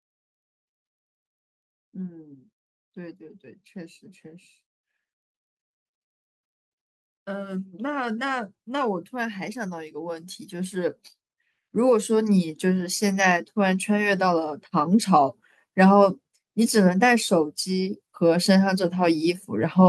嗯，对对对，确实确实，嗯，那那那我突然还想到一个问题，就是如果说你就是现在突然穿越到了唐朝，然后你只能带手机和身上这套衣服，然后